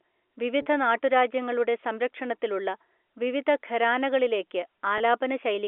വിവിധ നാട്ടുരാജ്യങ്ങളുടെ സംരക്ഷണത്തിലുള്ള വിവിധ ഘരാനകളിലേക്ക് ആലാപന ശൈലികൾ